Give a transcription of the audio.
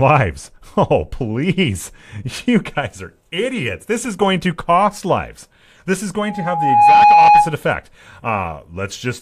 lives. Oh, please. You guys are idiots. This is going to cost lives. This is going to have the exact opposite effect. Uh, let's just